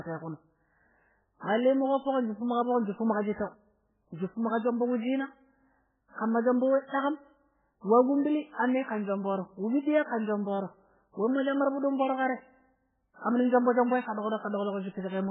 leƙeƙonim, ma allemu ƙoopuƙo shuppumu ƙa foƙ nshuppumu ƙa shittau, nshuppumu ƙa shombo wu chinaa ƙamma shombo we ɗakaamm waa kumbili ani ƙan shomboro, wu piɗiya ƙan shomboro, we mo shimma ta yun foro ƙa te, kam nong shombo shomboi ƙa ɗoƙ-ɗoƙ ka ɗoƙ-ɗoƙ, shi shupishi ƙenmu